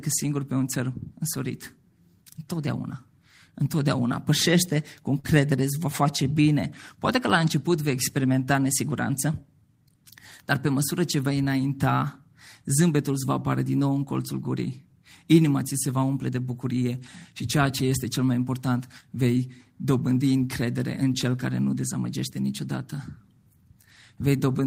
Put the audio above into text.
singur pe un țăr însorit. Întotdeauna. Întotdeauna. Pășește cu încredere, îți va face bine. Poate că la început vei experimenta nesiguranță, dar pe măsură ce vei înainta, zâmbetul îți va apare din nou în colțul gurii. Inima ți se va umple de bucurie și ceea ce este cel mai important, vei dobândi încredere în cel care nu dezamăgește niciodată vei dobândi